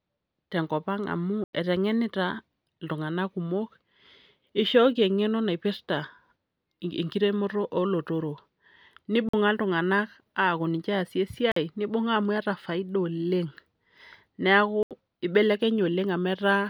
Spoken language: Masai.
tenkopang' amu eteng'enita iltung'anak kumok, eishooki eng'eno naipirta enkiremoto oolotorok. Nibung'a iltung'anak aaku ninye eesie esiai, nibunga amu eeta faida oleng'.Neeku eibelekenya oleng' amu eta